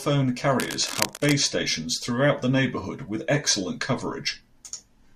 phone carriers have base stations throughout the neighbourhood, with excellent coverage.